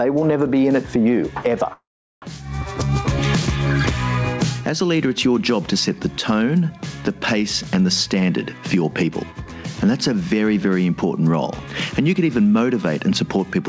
they will never be in it for you, ever. As a leader, it's your job to set the tone, the pace, and the standard for your people. And that's a very, very important role. And you can even motivate and support people